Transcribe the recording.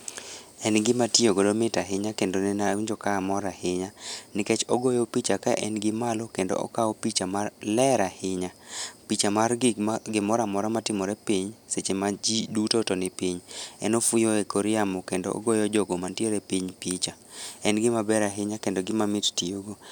En gima tiyo godo mit ahinya kendo nene awinjo ka amor ahinya, nikech ogoyo picha ka en gi malo kendo okaw picha ma ler ahinya. Picha mar gik ma, gimoramora matimore piny seche ma jii duto to nipiny. En ofuyo elor yamo kendo ogoyo jogo mantiere piny picha. En gimaber ahinya kendo gimamit tiyogo.